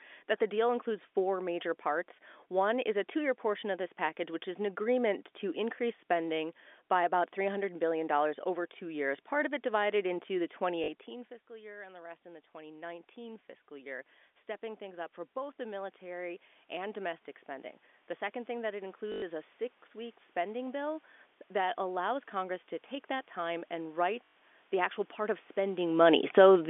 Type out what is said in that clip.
that the deal includes four major parts. One is a two year portion of this package, which is an agreement to increase spending by about $300 billion over two years, part of it divided into the 2018 fiscal year and the rest in the 2019 fiscal year, stepping things up for both the military and domestic spending. The second thing that it includes is a six week spending bill that allows Congress to take that time and write the actual part of spending money. So